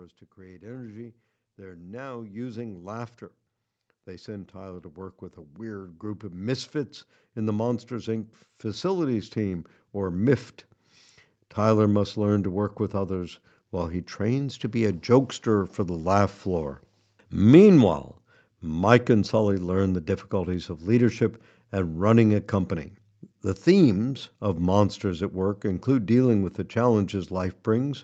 to create energy, they're now using laughter. They send Tyler to work with a weird group of misfits in the Monsters Inc. facilities team, or MIFT. Tyler must learn to work with others while he trains to be a jokester for the laugh floor. Meanwhile, Mike and Sully learn the difficulties of leadership and running a company. The themes of Monsters at Work include dealing with the challenges life brings,